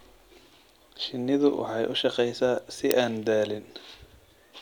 Shinnidu waxay u shaqeysaa si aan daalin.